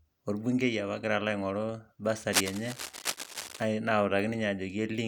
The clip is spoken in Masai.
orbungei apa agira alo agoru bursary enye naautaki ninye ajo e link